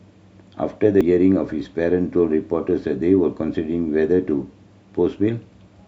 after the hearing of his parent told reporters that they were considering whether to post bill